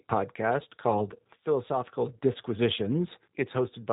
podcast called Philosophical Disquisitions. It's hosted by